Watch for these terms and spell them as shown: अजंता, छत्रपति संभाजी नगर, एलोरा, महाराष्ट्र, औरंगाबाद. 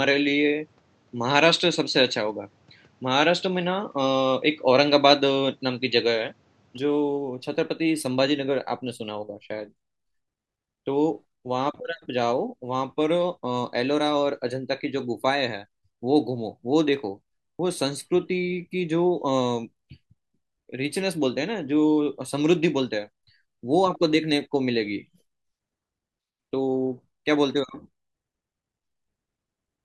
तुम्हारे लिए महाराष्ट्र सबसे अच्छा होगा महाराष्ट्र में ना अ, एक औरंगाबाद अ, नाम की जगह है जो छत्रपति संभाजी नगर आपने सुना होगा शायद तो वहाँ पर आप जाओ वहाँ पर अ, एलोरा और अजंता की जो गुफाएं हैं वो घूमो वो देखो वो संस्कृति की जो रिचनेस बोलते हैं ना जो समृद्धि बोलते हैं वो आपको देखने को मिलेगी तो क्या बोलते हो आप?